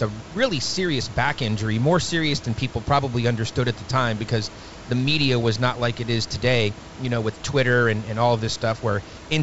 a really serious back injury, more serious than people probably understood at the time because the media was not like it is today, you know, with Twitter and, and all of this stuff where